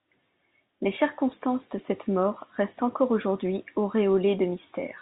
Les circonstances de cette mort restent encore aujourd'hui auréolées de mystère.